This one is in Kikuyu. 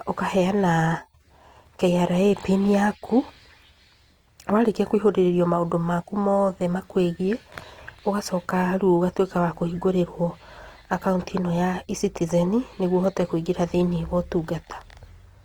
ũkaheana KRA PIN yaku warĩkĩa kũihũrĩrĩrio maũndũ makũ mothe makwĩgie, ũgacoka rĩu ũgatuĩka wa kũhĩngũrirwo akauntĩ ĩno ya ecitizen nĩguo ũhote kũingĩra thĩiniĩ wa ũtungata.